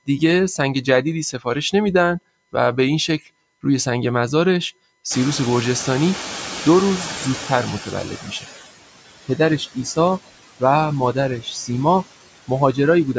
دیگه سنگ جدیدی سفارش نمیدن و به این شکل روی سنگ مزارش سیروس گرجستانی دو روز زودتر متولد میشه پدرش ایسا و مادرش سیما مهاجرایی بودن